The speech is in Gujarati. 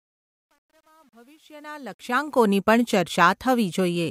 છેવટે, પત્રમાં ભવિષ્યના લક્ષ્યાંકોની પણ ચર્ચા થવી જોઈએ.